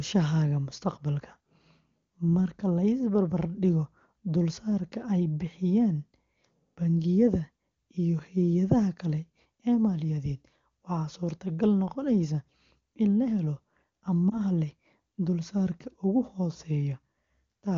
qorshahaaga mustaqbalka. Marka la is barbar dhigo dulsaarka ay bixiyaan bangiyada iyo hay’adaha kale ee maaliyadeed, waxaa suurtagal noqonaysa in la helo amaah leh dulsaarka ugu hooseeya,